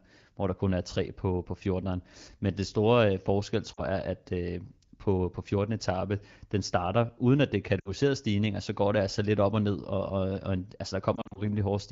hvor der kun er tre på, på 14'eren. Men det store øh, forskel, tror jeg, at øh, på, på 14. etape, den starter, uden at det er kategoriseret stigninger, så går det altså lidt op og ned, og, og, og altså, der kommer nogle rimelig hårde